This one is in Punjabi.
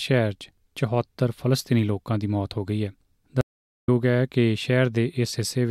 ਸ਼ਹਿਰ 'ਚ 74 ਫਲਸਤੀਨੀ ਲੋਕਾਂ ਦੀ ਮੌਤ ਹੋ ਗਈ ਹੈ ਦੱਸਣਯੋਗ ਹੈ ਕਿ ਸ਼ਹਿਰ ਦੇ ਇਸ ਹਿੱਸੇ